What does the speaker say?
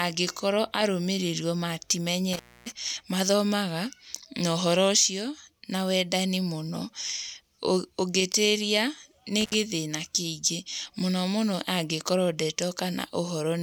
angĩkorwo arũmĩrĩrwo matimenyete, mathomaga na ũhoro ũcio na wendani mũno ũngĩtuĩria nĩ gĩthĩna kĩingĩ, mũno mũno angĩkorwo ndeto kana ũhoro